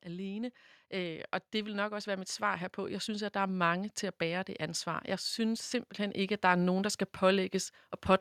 alene, øh, og det vil nok også være mit svar herpå. Jeg synes, at der er mange til at bære det ansvar. Jeg synes simpelthen ikke, at der er nogen, der skal pålægges og